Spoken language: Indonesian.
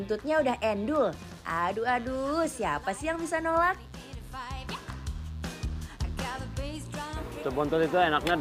buntutnya udah endul. Aduh aduh, siapa sih yang bisa nolak? Sop buntut itu enaknya